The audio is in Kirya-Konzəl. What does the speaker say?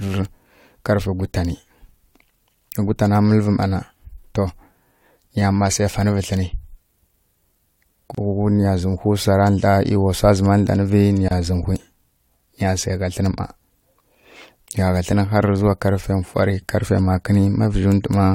karfe gutanǝ ma gutana mǝllǝvǝ mana to niya ma se fanǝvǝ tlinǝ ko niyan zimhu wsa ra dla mi wa wsa zima dlanǝvi niyas zǝmǝ whi niya se gha tlǝnǝ ma niya gha tlǝnǝ har zuwa karfe mfwari karfe makǝni ma vǝzji wtǝ ma